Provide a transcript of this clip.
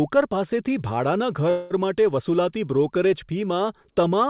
broker પાસેથી ભાડાના ઘર માટે વસૂલાતી બ્રોકરેજ ફીમાં તમામ